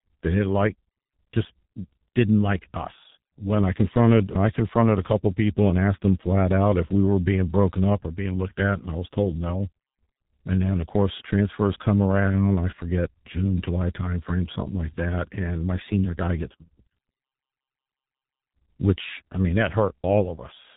They didn't like, just didn't like us when I confronted, I confronted a couple people and asked them flat out if we were being broken up or being looked at, and I was told no. And then, of course, the transfers come around. I forget June, July timeframe, something like that, and my senior guy gets moved. Which I mean, that hurt all of us,